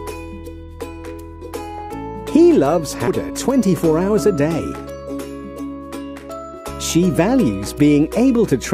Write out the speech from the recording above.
He loves how order 24 hours a day she values being able to